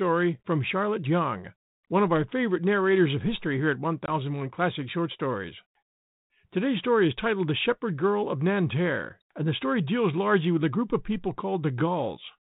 story from Charlotte Yonge, one of our favorite narrators of history here at 1001 Classic Short Stories. Today's story is titled The Shepherd Girl of Nanterre, and the story deals largely with a group of people called the Gauls.